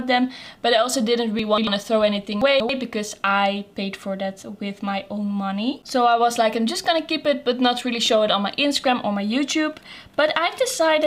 them. But I also didn't really want to throw anything away because I paid for that with my own money. So I was like, I'm just going to keep it but not really show it on my Instagram or my YouTube. But I've decided